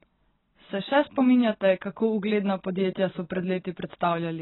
Se še spominjate, kako ugledna podjetja so pred leti predstavljali?